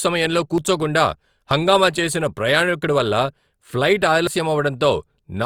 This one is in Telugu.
సమయంలో కూర్చోకుండా హంగామా చేసిన ప్రయాణికుడి వల్ల ఫ్లైట్ ఆలస్యం అవడంతో